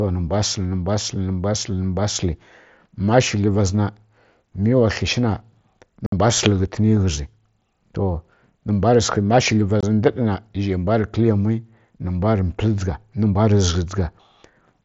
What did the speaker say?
nǝmbwa sǝl nǝmbwa sǝl nǝmbwa sǝl nǝmbwa sǝl, ma sǝliva zǝ na mi wa kli shi na nlu mbwa sǝl ghǝni ghǝz ma shǝgli vazǝ daɓ na to nǝ mbwa rǝ kǝl yamwi nǝmbwa zǝghǝ dzǝgha